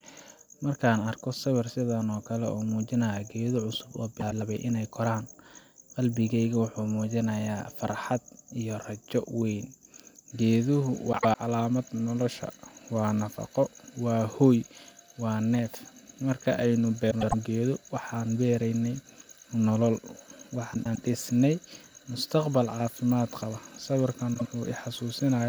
Markaan arko sawir sidan oo kale ah oo muujinaya geedo cusub oo bilaabaya inay koraan, qalbigayga wuxuu dareemayaa farxad iyo rajo weyn. Geeduhu waa calaamadda nolosha, waa nafaqo, waa hoy, waa neef. Marka aynu beerno geedo, waxaan beereynaa nolol, waxaan dhiseynaa mustaqbal caafimaad qaba. Sawirkani wuxuu ii xasuusinayaa